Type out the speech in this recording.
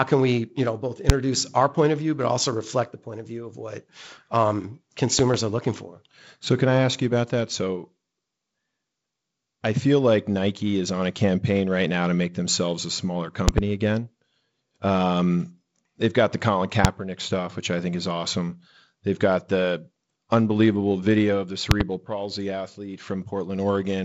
can we you know both introduce our point of view but also reflect the point of view of what um, consumers are looking for so can i ask you about that so i feel like nike is on a campaign right now to make themselves a smaller company again um, they've got the colin kaepernick stuff which i think is awesome they've got the unbelievable video of the cerebral palsy athlete from portland oregon